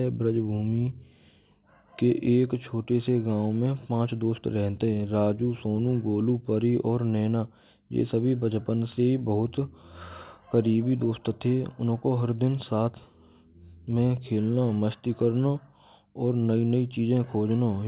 hai brajbhumi chhote se gaon mein panch dost rahte hain Raju, Sonu, Golu, Pari aur Naina yah sabhi bachpan se hi bahut hi karibi dost the. Unko har din sath mein khelna masti karna aur nai nai chijen khojna